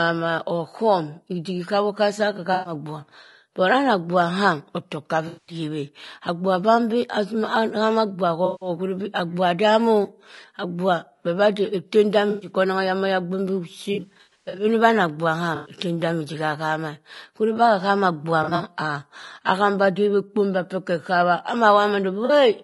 oclum iddik ẹ kawoh kah hamaabua, but anah abua aham otoh kah daweh abua gbang ahama bua oboghe ohuribe abuiq damoh abua beh bah dey otem dami koh ononghega koh oyagbin bi ship beh bani be anah abus ham otemdami dik kah hama oruh ahahama abua mah ah hambah dewe akpo bia ekeh kawah amah wamahn doh hey